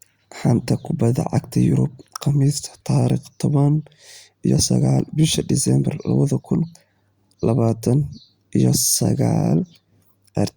Xanta Kubadda Cagta Yurub Khamiista tariqh tobaan iyo sagaal busha diseembar labada kuun iyo tobaan iyo sagalka: